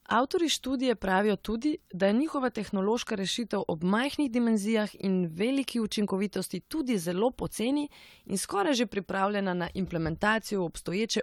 Avtorji študije pravijo tudi, da je njihova tehnološka rešitev ob majhnih dimenzijah in veliki učinkovitosti tudi zelo poceni in skoraj že pripravljena na implementacijo v obstoječe